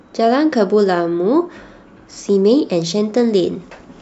Jalan Kebun Limau Simei and Shenton Lane